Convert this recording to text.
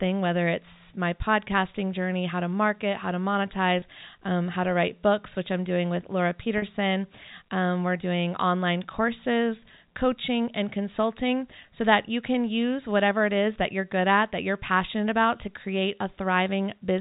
whether it's my podcasting journey, how to market, how to monetize, um, how to write books, which I'm doing with Laura Peterson. Um, we're doing online courses. Coaching and consulting so that you can use whatever it is that you're good at, that you're passionate about to create a thriving